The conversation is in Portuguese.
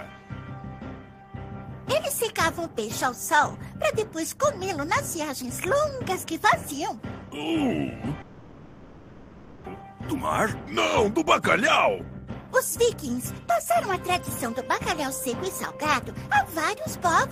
Eles secavam o peixe ao sol para depois comê-lo nas viagens longas que faziam. Uh, Do mar? Não, do bacalhau! Os vikings passaram a tradição do bacalhau seco e salgado a vários povos,